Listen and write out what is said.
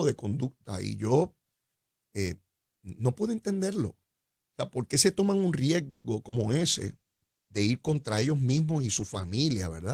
de conducta. Y yo eh, no puedo entenderlo. O ¿por qué se toman un riesgo como ese de ir contra ellos mismos y su familia, ¿verdad?